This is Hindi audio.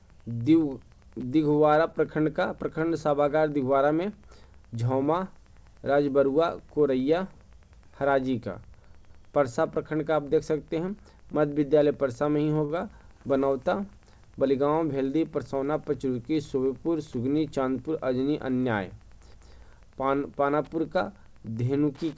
दिव दिघवारा प्रखंड का प्रखंड सभागार दिघवारा में झौमा राजबरुआ कोरैया हराजी का परसा प्रखंड का आप देख सकते हैं मध्य विद्यालय परसा में ही होगा बनौता बलिगांव भेल्दी परसौना पचरुकी सुबेपुर सुगनी चांदपुर अजनी अन्याय पान पानापुर का धेनुकी